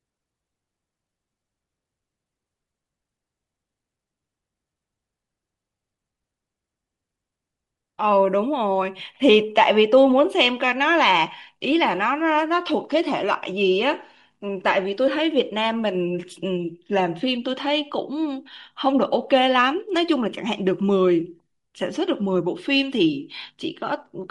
Ờ đúng rồi thì tại vì tôi muốn xem coi nó là ý là nó nó, nó thuộc cái thể loại gì á Ừ, tại vì tôi thấy Việt Nam mình ừ, làm phim tôi thấy cũng không được ok lắm nói chung là chẳng hạn được 10 sản xuất được 10 bộ phim thì chỉ có